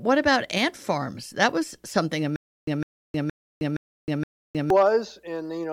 what about ant farms? That was something amazing was, and you know